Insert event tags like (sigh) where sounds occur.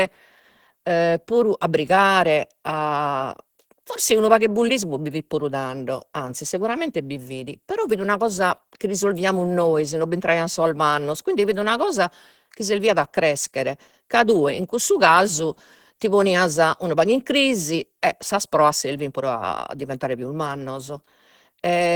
(hesitation) puru a brigare a forsis unu pagu 'e bullismu bi fit puru tando, anzis siguramente bi fit però fit una cosa chi risolviamus nois, non b'intraian sos mannos quindi fit una cosa chi serviat a creschere, ca tue in cussu casu ti ponias unu pagu in crisi, e sas proas servin però a diventare pius mannos (hesitation)